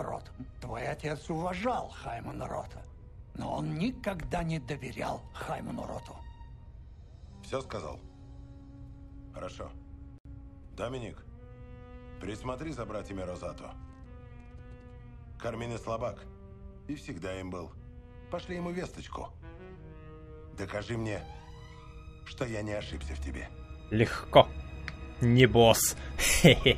Ротом. Твой отец уважал Хаймана Рота. Но он никогда не доверял Хайману Роту. Все сказал? Хорошо. Доминик, присмотри за братьями Розато. Кармин и слабак. И всегда им был. Пошли ему весточку. Докажи мне, что я не ошибся в тебе. Легко. Не босс. Хе -хе.